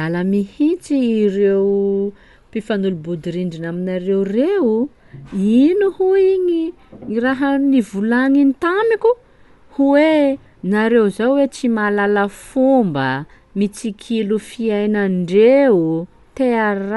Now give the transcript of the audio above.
mihitsy ireo mifanolo-bodirindrina aminareo reo o! Ino hoy igny i raha nivolagniny tamiko? Hoe nareo zao hoe tsy mahalala fomba, mitsikilo fiainandreo, tea